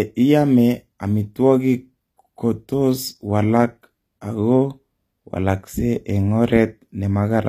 iame amitwokik ko tos walak ako walakse eng oret nemagararan